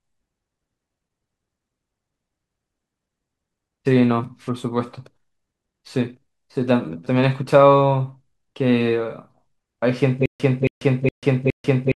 Sí, no, por supuesto. Sí. Sí, tam- también he escuchado que hay gente